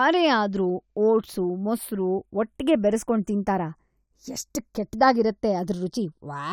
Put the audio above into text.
ಯಾರೇ ಆದ್ರೂ ಓಟ್ಸು, ಮೊಸ್ರು‌ ಒಟ್ಗೆ ಬೆರೆಸ್ಕೊಂಡ್ ತಿಂತಾರಾ?! ಎಷ್ಟ್‌ ಕೆಟ್ದಾಗಿರತ್ತೆ ಅದ್ರ್‌ ರುಚಿ..ವ್ಯಾಕ್!